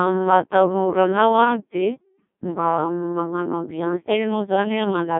maha tanora anao dia mba magnano ambiance any anao zany manala